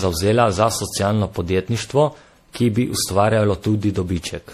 zavzela za socialno podjetništvo, ki bi ustvarjalo tudi dobiček.